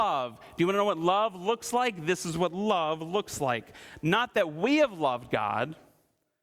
love. Do you want to know what love looks like? This is what love looks like. Not that we have loved God,